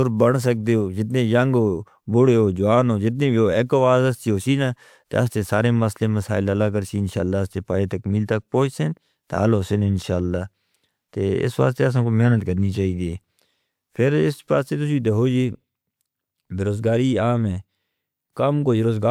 بن سکتے ہو جتنے ینگ ہو بوڑھے ہو جوان ہو جتنے بھی ہو ایک آواز ہو سی اسی نہ تاسے سارے مسئلے مسائل حل کر سین انشاءاللہ تاسے پائے تکمیل تک پہنچے تالو سن انشاءاللہ اس واسطے اسان کو میند کرنی چاہیے۔ پھر اس پاسے تسی دہو جی برزگاری عام ہے کام کوئی برزگار